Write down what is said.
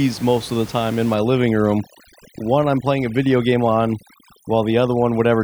most of the time in my living room. One I'm playing a video game on, while the other one, whatever